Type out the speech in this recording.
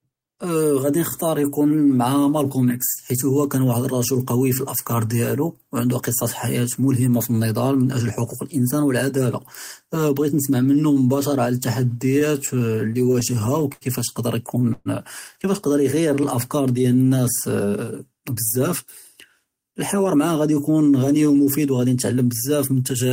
ראדי נכתאר יכון מעאיא מאלקום אקס חית הו כאן ואחד לרג׳ל קוי פאלאפכּאר דיאלו בקצ׳ץ חיאת מולהמה פאןנד׳אל מן אג׳ל חוקוק אלאנסאן ואלעדאלה, בעית נסמע מנו מבאשׁרה עלא אלתחדיאת אללי ואג׳הא וכיפאש קדר יכון אה כיפאש קדר יג׳יר אלאפכּאר דיאל אלנאס אה בזאף, אלחוואר מעאה ראדי יכון׳ ע׳ני ומפיד וראדי נתעלם בזאף מן אלתג׳ארב